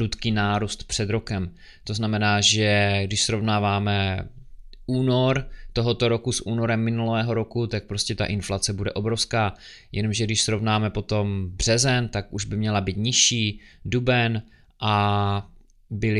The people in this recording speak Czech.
prudký nárůst před rokem. To znamená, že když srovnáváme únor tohoto roku s únorem minulého roku, tak prostě ta inflace bude obrovská. Jenomže když srovnáme potom březen, tak už by měla být nižší, duben a byly